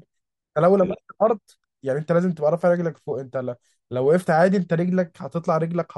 انت لو لمست الارض يعني انت لازم تبقى رافع رجلك فوق انت ل- لو وقفت عادي انت رجلك هتطلع رجلك